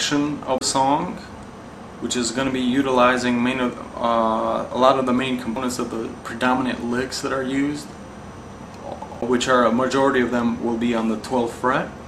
of song which is going to be utilizing main uh, a lot of the main components of the predominant licks that are used, which are a majority of them will be on the 12th fret.